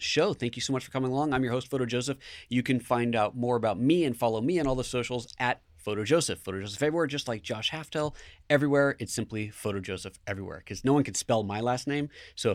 show. Thank you so much for coming along. I'm your host, Photo Joseph. You can find out more about me and follow me on all the socials at Photo Joseph. Photo Joseph everywhere, just like Josh Haftel. Everywhere, it's simply Photo Joseph everywhere because no one can spell my last name. So if